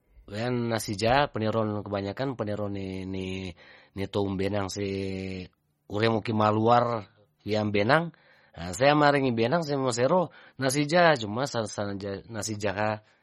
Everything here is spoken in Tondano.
wean nasi jaha peneron kebanyakan peneron ne netoum benang see uremokemaluar yam benang asea marengi benang sea masero nasi jaha cuma sasan nasi jaha.